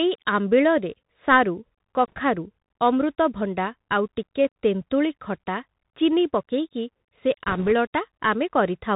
ଆମ୍ବିଳରେ ସାରୁ, କଖାରୁ, ଅମୃତଭଣ୍ଡା ଆଉ ଟିକେ ତେନ୍ତୁଳୀ ଖଟା ଚିନି ପକେଇକି, ସେ ଆମ୍ବିଳଟା ଆମେ କରିଥାଉ